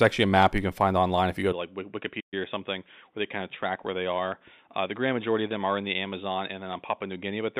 actually a map you can find online if you go to like Wikipedia or something where they kind of track where they are. Uh, the grand majority of them are in the Amazon and then on Papua New Guinea, but